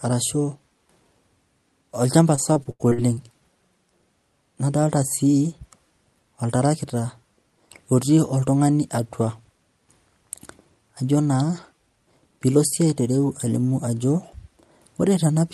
arashu olchamba sapuk oleng nadolta si oltarakita otii oltungani atua najo na pilo alimu ajo ore tenapisha